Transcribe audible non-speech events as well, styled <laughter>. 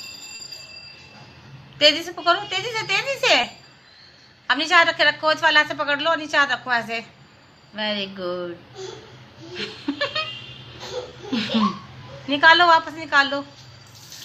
तेजी से पकड़ो तेजी से तेजी से अब नीचे हाथ रखे रखो इस वाला से पकड़ लो और नीचे हाथ रखो ऐसे वेरी गुड <laughs> निकालो वापस निकालो